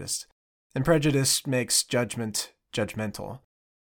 And prejudice makes judgment judgmental.